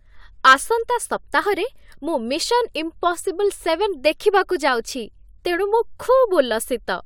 ଆସନ୍ତା ସପ୍ତାହରେ ମୁଁ 'ମିଶନ୍ ଇମ୍ପସିବଲ୍ ସେଭେନ୍' ଦେଖିବାକୁ ଯାଉଛି, ତେଣୁ ମୁଁ ଖୁବ୍ ଉଲ୍ଲସିତ